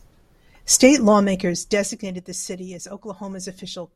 State lawmakers designated the city as Oklahoma's official